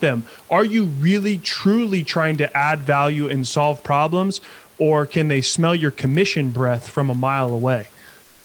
them? Are you really truly trying to add value and solve problems? Or can they smell your commission breath from a mile away?